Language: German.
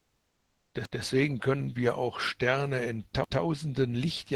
Deswegen können wir auch Sterne in tausenden Lichtjahren